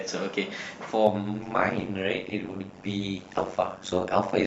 okay for mine right it would be Alpha so Alpha is